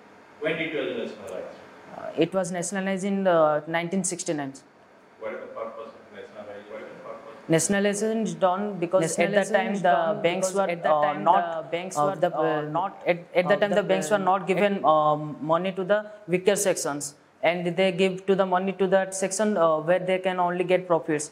When it was nationalized? Uh, it was nationalized in uh, 1969. Nationalization is done because at that time the banks were uh, not uh, the, uh, at, at that time the banks were not given um, money to the weaker sections and they give to the money to that section uh, where they can only get profits